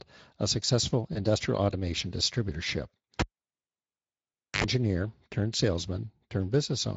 a successful industrial automation distributorship. engineer turned salesman turned business